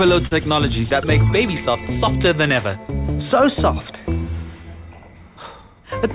pillow technology that makes Babysoft softer than ever. So soft. But